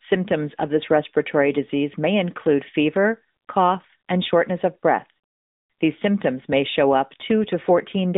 Symptoms of this respiratory disease may include fever, cough, and shortness of breath. These symptoms may show up 2 to 14